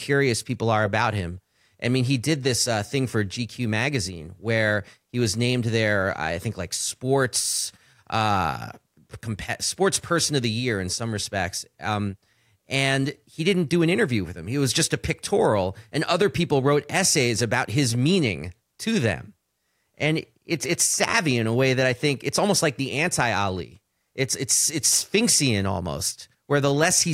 curious people are about him. I mean, he did this uh, thing for GQ magazine where he was named their, I think, like sports uh, comp- sports person of the year in some respects. Um, and he didn't do an interview with him. He was just a pictorial, and other people wrote essays about his meaning to them. And it's it's savvy in a way that I think it's almost like the anti Ali. It's it's it's Sphinxian almost, where the less he